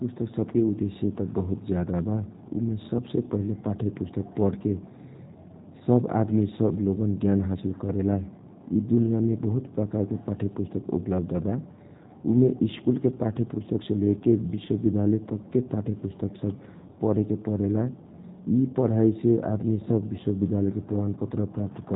सबके उदेशय त बहुत जयदा बा उमे सब से पहिले पाठयपुतक पढके सब आदमी ज्ञान हासिल करेला यि दुनिया मे बहुत प्रकारके पाठयपुस्तक प्रयोग होवेला उमे स्कुल के पाठयपुस्तक से लेकर विश्वविद्यालय तक के पाठयपुस्तक पढ के आदमी सब पढाई करेला यि पढाई से विश्विद्यालय के प्रमाण प्रत्र हासिल